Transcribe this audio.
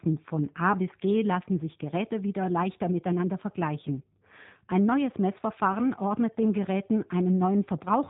von A bis G lassen sich Geräte wieder leichter miteinander vergleichen. Ein neues Messverfahren ordnet den Geräten einen neuen Verbrauch